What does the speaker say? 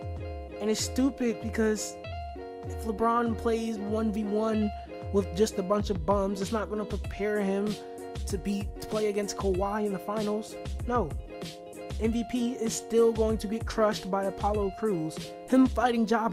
And it's stupid because if LeBron plays 1v1 with just a bunch of bums, it's not going to prepare him to be to play against Kawhi in the finals. No, MVP is still going to get crushed by Apollo Crews. Him fighting